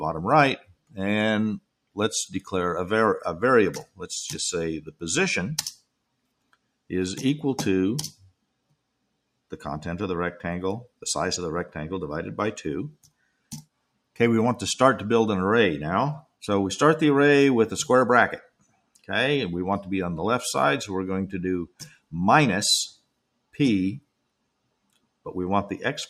bottom right, and let's declare a, var a variable. Let's just say the position is equal to the content of the rectangle, the size of the rectangle divided by 2. Okay, we want to start to build an array now. So we start the array with a square bracket. Okay, and we want to be on the left side, so we're going to do minus p, but we want the x